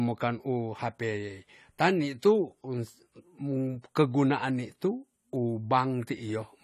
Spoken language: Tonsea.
mokan u hp tan nitu un mu kegunaan ni tu u bank ti'i yo